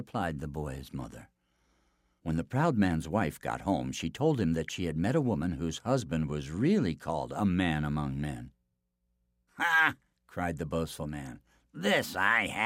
replied the boy's mother. When the proud man's wife got home, she told him that she had met a woman whose husband was really called a man among men. Ha! cried the boastful man. This I have